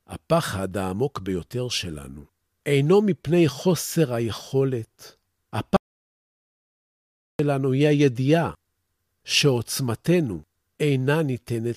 הפחד העמוק ביותר שלנו אינו מפני חוסר היכולת, הפחד שלנו היא הידיעה שעוצמתנו אינה ניתנת